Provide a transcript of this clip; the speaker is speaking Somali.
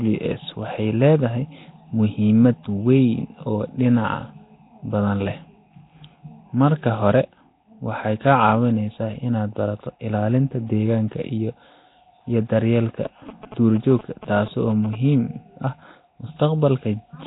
waxey ledahay muhimad weyn oo dinac walbo leh. Marka hore waxey kacawinesa inaad barato ilalinta deganka iyo dhur jogta taso muhim eh mustaqbalka